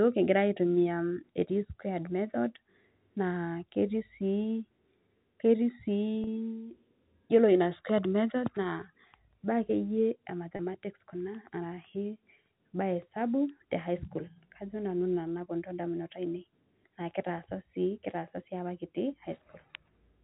ajo ibaa akeyie ehesabu kuna kitii high school.